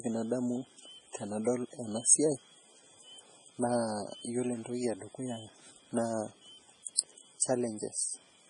nadamu tenadol ena siai naa yiolo entoki edukuya naa, challenges